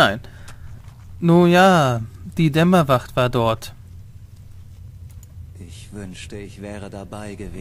Nein. Nun ja, die Dämmerwacht war dort. Ich wünschte, ich wäre dabei gewesen